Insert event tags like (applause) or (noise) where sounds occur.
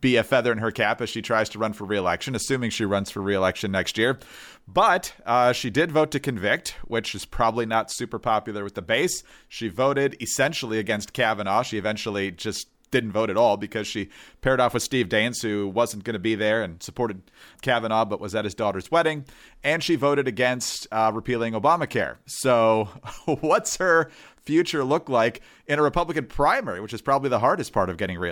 a feather in her cap as she tries to run for reelection, assuming she runs for reelection next year. But uh, she did vote to convict, which is probably not super popular with the base. She voted essentially against Kavanaugh. She eventually just didn't vote at all because she paired off with Steve Daines, who wasn't going to be there and supported Kavanaugh but was at his daughter's wedding. And she voted against uh, repealing Obamacare. So, (laughs) what's her future look like in a Republican primary, which is probably the hardest part of getting